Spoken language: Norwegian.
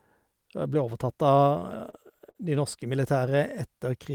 Det ble overtatt av de norske militære etter